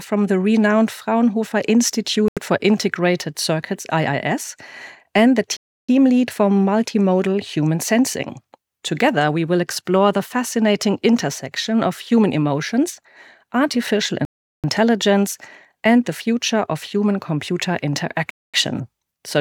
from the renowned Fraunhofer Institute for Integrated Circuits, IIS, and the team lead for multimodal human sensing. Together, we will explore the fascinating intersection of human emotions, artificial intelligence, and the future of human computer interaction. So